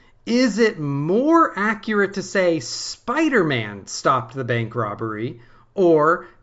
is it more accurate to say Spider Man stopped the bank robbery or